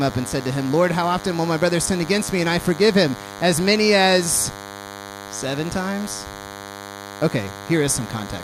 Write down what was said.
up and said to him, Lord, how often will my brother sin against me and I forgive him? As many as seven times? Okay, here is some context.